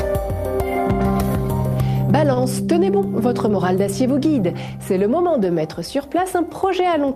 Balance, tenez bon, votre morale d'acier vous guide. C'est le moment de mettre sur place un projet à long